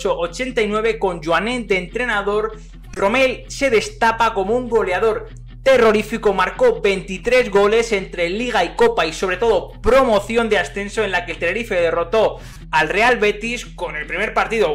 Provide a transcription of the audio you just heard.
88-89, con Joanente entrenador, Romel se destapa como un goleador terrorífico, marcó 23 goles entre Liga y Copa y sobre todo promoción de ascenso en la que el Tenerife derrotó al Real Betis con el primer partido,